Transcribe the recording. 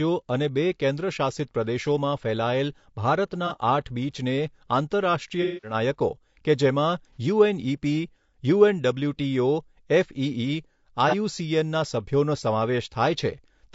અને બે કેન્દ્ર શાસિત પ્રદેશોમાં ફેલાયેલ ભારતના આઠ બીચને આંતરરાષ્ટ્રીય નિર્ણાયકો કે જેમાં યુએનઈપી, યુએનડબલ્યુટીઓ, એફઇઇ, આઈયુસીએનના સભ્યોનો સમાવેશ થાય છે